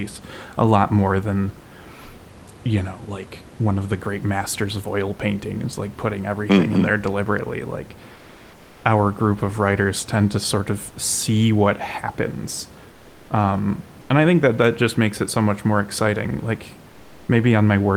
a lot more than you know like one of the great masters of oil painting is like putting everything mm-hmm. in there deliberately like our group of writers tend to sort of see what happens um and i think that that just makes it so much more exciting like maybe on my worst